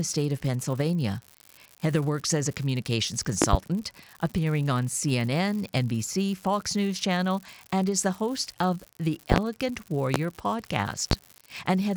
state of Pennsylvania. Heather works as a communications consultant, appearing on CNN, NBC, Fox News Channel, and is the host of the Elegant Warrior podcast. And Heather